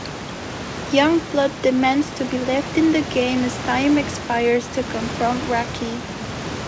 Youngblood demands to be left in the game as time expires to confront Racki.